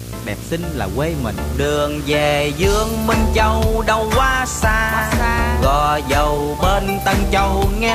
đẹp xinh là quê mình Đường về Dương Minh Châu đâu quá xa, xa. Gò dầu bên Tân Châu nghe